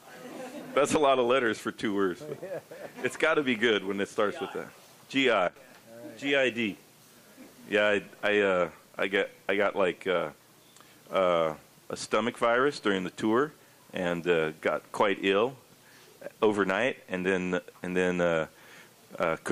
That's a lot of letters for two words. It's got to be good when it starts with that. GI. GID. Yeah, I, I, uh, I, got, I got like uh, uh, a stomach virus during the tour and uh, got quite ill overnight and then, and then uh, uh,